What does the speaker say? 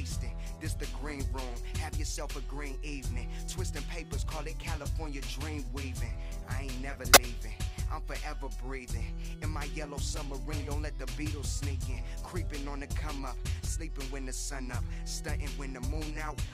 basting, this the green room. Have yourself a green evening. Twisting papers, call it California dream weaving. I ain't never leaving. I'm forever breathing. In my yellow submarine, don't let the Beatles sneak in. Creeping on the come up, sleeping when the sun up, stunting when the moon out.